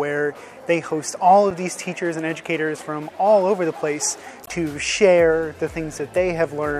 where they host all of these teachers and educators from all over the place to share the things that they have